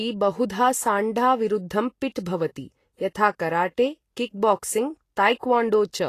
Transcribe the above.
बहुधा साण्डा विरुद्धं पिट् भवति, यथा कराटे, किकबॉक्सिंग, ताएक्वॉन्डो च।